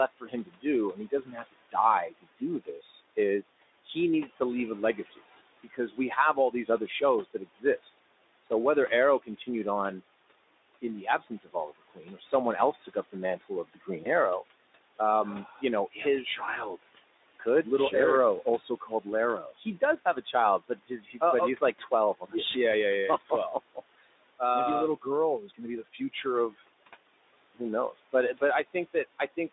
left for him to do, and he doesn't have to die to do this, is he needs to leave a legacy because we have all these other shows that exist. So whether Arrow continued on in the absence of Oliver Queen or someone else took up the mantle of the Green Arrow, um, you know, his child. Could little sure. Arrow, also called Laro. He does have a child, but oh, he's, uh, but he's like twelve on the yeah, show. Yeah, yeah, yeah. He's twelve. Um, Maybe a little girl who's going to be the future of. Who knows? But but I think that I think